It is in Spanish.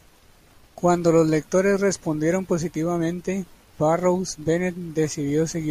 Cuando los lectores respondieron positivamente, Barrows Bennett decidió seguir